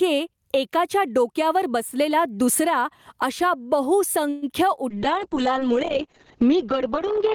एकाच्या डोक्यावर बसलेला दुसरा अशा बहुसंख्य उड्डाणपूलांमुळे मी गडबडून